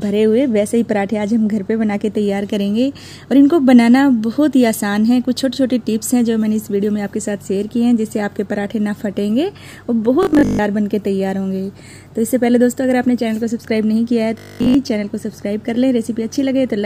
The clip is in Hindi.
भरे हुए वैसे ही पराठे आज हम घर पे बना के तैयार करेंगे और इनको बनाना बहुत ही आसान है कुछ छोटे छोटे टिप्स हैं जो मैंने इस वीडियो में आपके साथ शेयर किए हैं जिससे आपके पराठे ना फटेंगे और बहुत मज़ेदार बन के तैयार होंगे तो इससे पहले दोस्तों अगर आपने चैनल को सब्सक्राइब नहीं किया है तो प्लीज़ चैनल को सब्सक्राइब कर लें रेसिपी अच्छी लगे तो